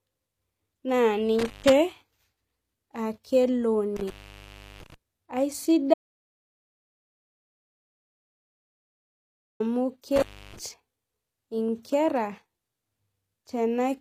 ma nimche ake oning aisidai amu nkera